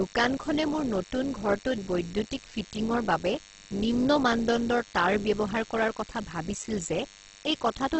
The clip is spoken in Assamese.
দোকানখনে মোৰ নতুন ঘৰটোত বৈদ্যুতিক ফিটিঙৰ বাবে নিম্ন মানদণ্ডৰ তাঁৰ ব্যৱহাৰ কৰাৰ কথা ভাবিছিল যে এই কথাটোত